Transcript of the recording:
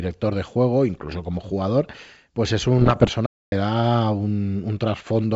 director de juego, incluso como jugador, pues es una persona le da un, trasfondo